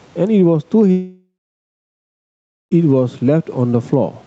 as it was too it was left on the floor